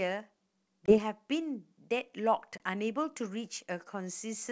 year they have been deadlocked unable to reach a consensus